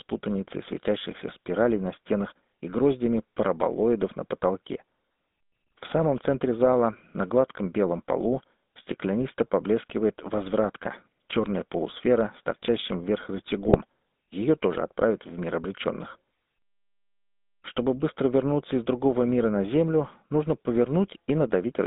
путаницей светящихся спиралей на стенах и гроздями параболоидов на потолке. В самом центре зала, на гладком белом полу, стеклянисто поблескивает возвратка, черная полусфера с торчащим вверх рычагом — ее тоже отправят в мир обреченных. Чтобы быстро вернуться из другого мира на Землю, нужно повернуть и надавить